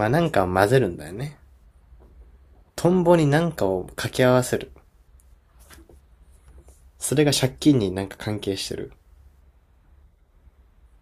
あなんか混ぜるんだよね。トンボに何かを掛け合わせる。それが借金になんか関係してる。